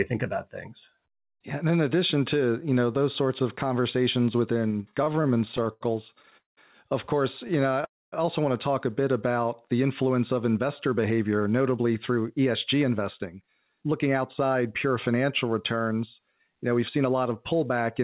think about things. Yeah, and in addition to, you know, those sorts of conversations within government circles, of course, you know, I also want to talk a bit about the influence of investor behavior, notably through ESG investing. Looking outside pure financial returns, you know, we've seen a lot of pullback in